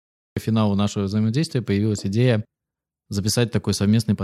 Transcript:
финалу нашего взаимодействия появилась идея записать такой совместный